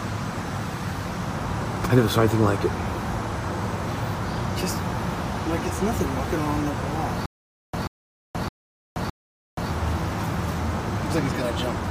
I never saw anything like it. Just like it's nothing walking along the wall. Looks like he's gonna jump.